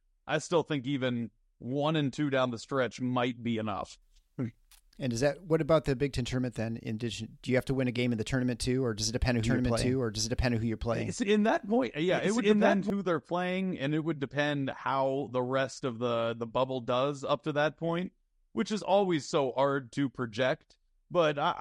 I still think even one and two down the stretch might be enough. And is that what about the Big Ten tournament then? In, did you, do you have to win a game in the tournament too, or does it depend on who you're playing? It's eh, in that point, eh, yeah, it would depend who they're playing, and it would depend how the rest of the the bubble does up to that point, which is always so hard to project. But I,